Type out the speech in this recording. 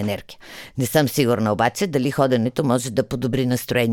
енергия. Не съм сигурна обаче дали ходенето може да подобри настроението